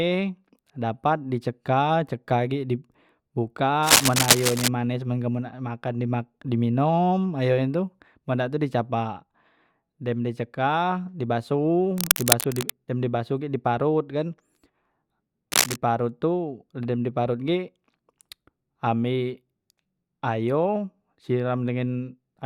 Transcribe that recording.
dapat di cekal, cekal gek di buka man ayo nye manis man kamu nak makan di minom ayo nye tu men dak tu di capak, dem di ceka di basoh di basoh dem di basoh di parot kan di parot tu dem di parot gek ambek ayo siram dengan